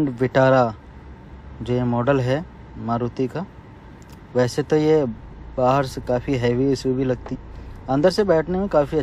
Vitara जो ये model है मारुति का वैसे तो ये बाहर से काफ़ी हैवी भी लगती अंदर से बैठने में काफ़ी